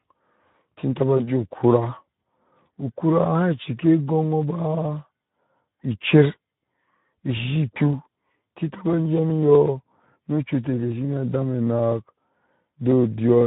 ti taba jeh kura ukura han chike goŋ ba icher ishi a kpew ijemi yɔɔ nochutai keke na dami nak de doyɔɔ